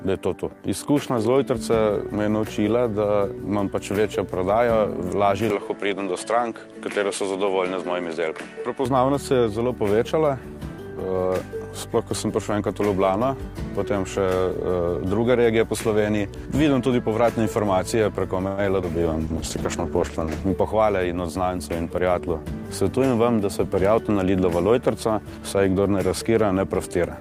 da je to tu. Izkušnja z Lojtrca me je naučila, da imam pač večjo prodajo, lažje lahko pridem do strank, katere so zadovoljne z mojim izdelkom. Prepoznavnost se je zelo povečala, eh, sploh, ko sem prišel enkrat v Ljubljano, potem še eh, druga regija po Sloveniji. Vidim tudi povratne informacije, preko maila dobivam si kakšno poštane. In pohvale in od znanjcev in prijatelj. Svetujem vam, da se prijavite na Lidlova Lojtrca, saj kdor ne raskira, ne prostira.